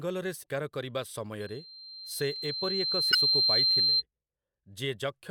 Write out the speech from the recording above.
ଜଙ୍ଗଲରେ ଶିକାର କରିବା ସମୟରେ, ସେ ଏପରି ଏକ ଶିଶୁକୁ ପାଇଥିଲେ, ଯିଏ ଯକ୍ଷରୁ